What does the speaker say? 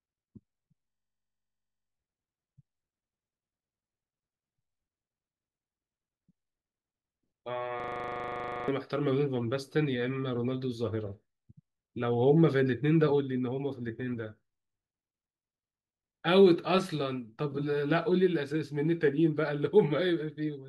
آه انا محتار ما بين فان باستن يا اما رونالدو الظاهره لو هما في الاثنين ده قول لي ان هما في الاثنين ده اوت اصلا طب لا قول لي الاساس من التانيين بقى اللي هما هيبقى فيهم